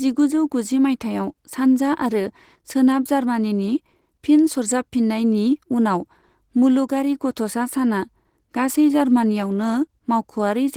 जिगुजौ गुजि मायथाइयाव सानजा आरो सोनाब जार्मानिनि फिन सरजाबफिन्नायनि उनाव, मुलुगारि गथ'सा साना गासै जार्मानियावनो मावख'आरि